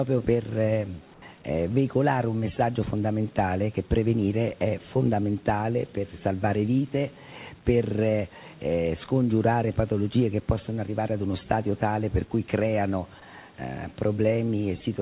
proprio per eh, eh veicolare un messaggio fondamentale che prevenire è fondamentale per salvare vite, per eh, scongiurare patologie che possono arrivare ad uno stadio tale per cui creano eh, problemi e